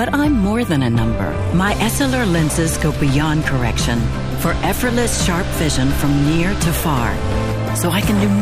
but I'm more than a number. My Essilor lenses go beyond correction for effortless sharp vision from near to far, so I can do